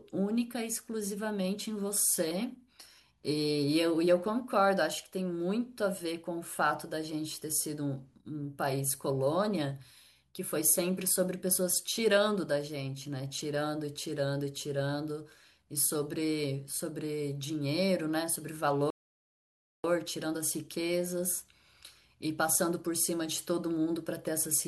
única e exclusivamente em você. E, e eu, e eu concordo, acho que tem muito a ver com o fato da gente ter sido um, um país colônia, que foi sempre sobre pessoas tirando da gente, né? Tirando e tirando e tirando. E sobre, sobre dinheiro, né? Sobre valor, tirando as riquezas e passando por cima de todo mundo para ter essas